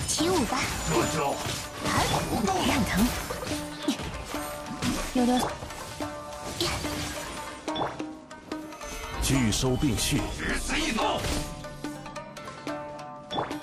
起舞吧！这就不够了。慢腾。丢聚收并蓄。只此一招。